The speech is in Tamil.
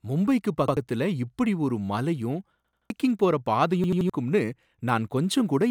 மும்பைக்கு பக்கத்துல இப்படி ஒரு மலையும் ஹைக்கிங் போற பாதையும் இருக்கும்னு நான் கொஞ்சங்கூட